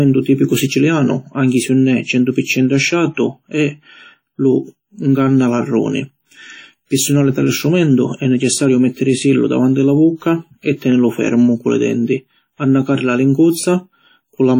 tipicu sicilianu, anchi si ‘un è centu pi centu a ciatu, è lu Ngannalarruni. Pi sunari tali strumentu è necessariu mettirisillu davanti la vucca e tenilu fermu cu li denti, annacari na linguuzza cu la